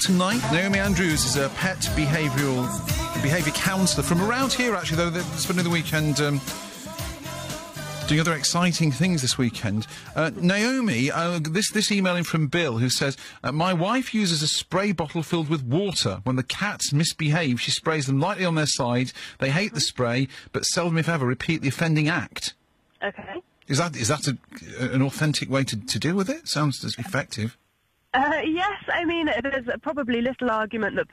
tonight. Naomi Andrews is a pet behavioural behaviour counsellor from around here, actually, though, spending the weekend. Um, doing other exciting things this weekend. Uh, Naomi, uh, this, this email in from Bill who says, uh, My wife uses a spray bottle filled with water. When the cats misbehave, she sprays them lightly on their side. They hate mm-hmm. the spray, but seldom, if ever, repeat the offending act. Okay. Is that, is that a, an authentic way to, to deal with it? Sounds effective. Uh, yes, I mean, there's probably little argument that